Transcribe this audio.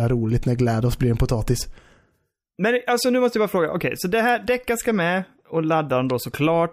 roligt när GLaDOS blir en potatis. Men alltså nu måste jag bara fråga, okej, okay, så det här, däcka ska med och ladda dem då såklart.